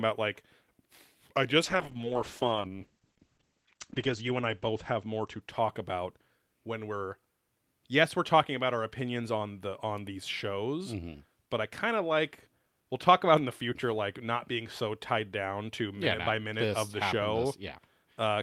about like I just have more fun because you and I both have more to talk about when we're yes, we're talking about our opinions on the on these shows, mm-hmm. but I kind of like we'll talk about in the future, like not being so tied down to minute yeah, no, by minute of the show. This, yeah.